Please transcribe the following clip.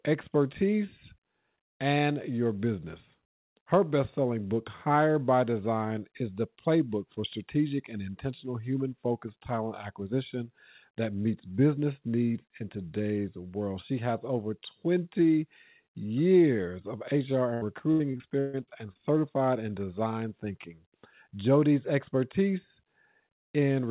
expertise and your business. Her best selling book, Hire by Design, is the playbook for strategic and intentional human focused talent acquisition that meets business needs in today's world. She has over 20 years of HR and recruiting experience and certified in design thinking. Jody's expertise in